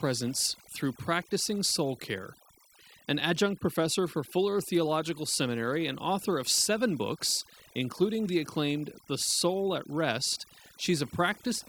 presence through practicing soul care. An adjunct professor for Fuller Theological Seminary and author of seven books, including the acclaimed The Soul at Rest, she's a practiced